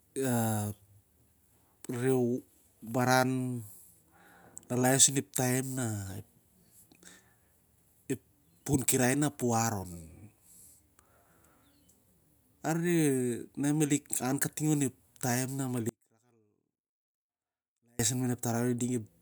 baran la laes on ep taem na ep tarai oniding ep